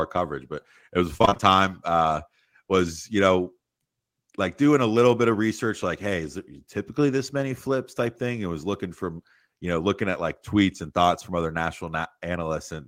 our coverage, but it was a fun time. Uh, was you know like doing a little bit of research, like, hey, is it typically this many flips type thing? It was looking from, you know, looking at like tweets and thoughts from other national na- analysts, and